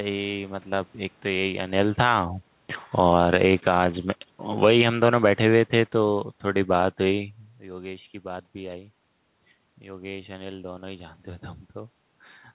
ही मतलब एक तो यही अनिल था और एक आज मैं वही हम दोनों बैठे हुए थे तो थोड़ी बात हुई योगेश की बात भी आई योगेश अनिल दोनों ही जानते हो तुम तो